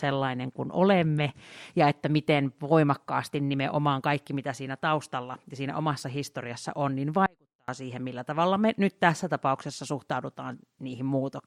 sellainen kuin olemme ja että miten voimakkaasti nimenomaan kaikki, mitä siinä taustalla ja siinä omassa historiassa on, niin vaikuttaa siihen, millä tavalla me nyt tässä tapauksessa suhtaudutaan niihin muutoksiin.